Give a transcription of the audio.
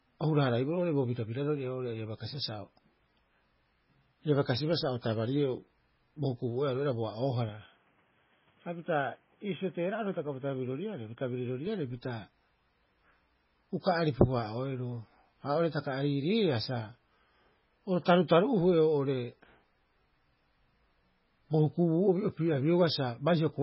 o hura- haraiboro oo'ore bo birabirarori oo'ore ia bai kasiba sa ia bai kasiba sa o tabarieu bo hukubuu'oeaa oru aira boa'ooara. Ha pita iisio teera'aro bo tabiriroriarei bo tabiriroriarei, pita uka aripu- haa'oeroo. Ha oo'ore hitaka a riiriiia sa oro tarutaru'uhue oo'ore bo hukubuu'obi opii'a biogaa sa bai hokoeboo